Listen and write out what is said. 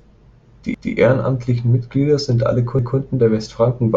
Die ehrenamtlichen Mitglieder sind alle Kunden der Westfrankenbahn,